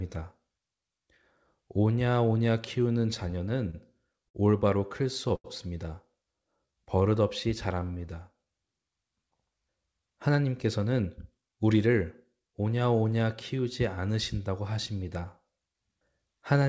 합니다. 오냐오냐 키우는 자녀는 올바로 클 수 없습니다. 버릇없이 자랍니다. 하나님께서는 우리를 오냐오냐 키우지 않으신다고 하십니다.